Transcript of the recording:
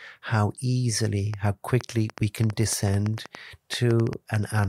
how easily, how quickly we can descend to an